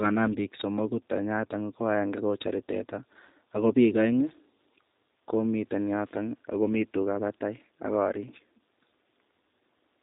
kokanam bik somoku tenyaton ko agenge kochore teta ko biik oeng komiten yoton akomii tugaa batai agorik.